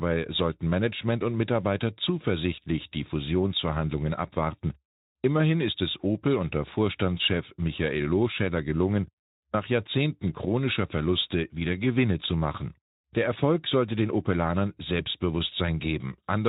Dabei sollten Management und Mitarbeiter zuversichtlich die Fusionsverhandlungen abwarten. Immerhin ist es Opel unter Vorstandschef Michael Lohschäder gelungen, nach Jahrzehnten chronischer Verluste wieder Gewinne zu machen. Der Erfolg sollte den Opelanern Selbstbewusstsein geben.